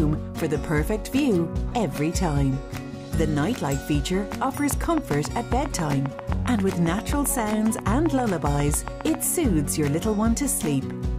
zoom for the perfect view every time. The nightlight feature offers comfort at bedtime, and with natural sounds and lullabies, it soothes your little one to sleep.